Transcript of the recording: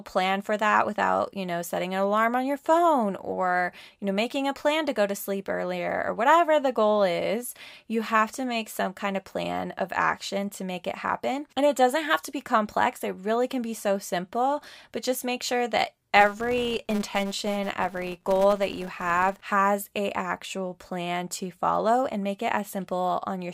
plan for that, without, you know, setting an alarm on your phone or, you know, making a plan to go to sleep earlier or whatever the goal is, you have to make some kind of plan of action to make it happen. And it doesn't have to be complex complex. really can be so simple, but just make sure that every intention, every goal that you have has a actual plan to follow and make it as simple on